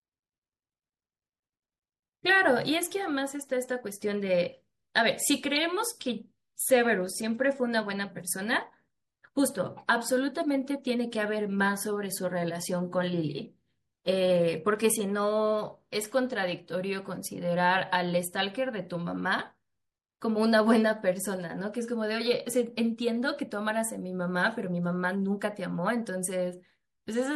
Claro, y es que además está esta cuestión de, a ver, si creemos que Severus siempre fue una buena persona, justo, absolutamente tiene que haber más sobre su relación con Lily, Eh, porque si no, es contradictorio considerar al stalker de tu mamá como una buena persona, ¿no? Que es como de, oye, se- entiendo que tú amaras a mi mamá, pero mi mamá nunca te amó, entonces, pues eso